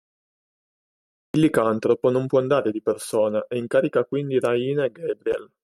Il licantropo non può andare di persona e incarica quindi Raina e Gabriel.